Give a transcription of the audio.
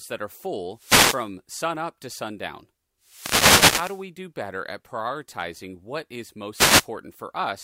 that are full from sun up to sundown. So, how do we do better at prioritizing what is most important for us